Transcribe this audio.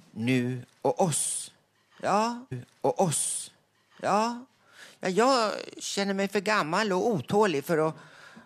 nu och oss. Ja, jag känner mig för gammal och otålig för att